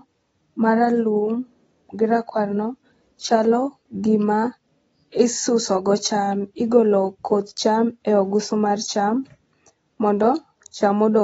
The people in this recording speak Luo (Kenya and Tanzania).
maralum gi rakwaro no. Chalo gima isuso go cham igolo koth cham e o gusu mar cham mondo cham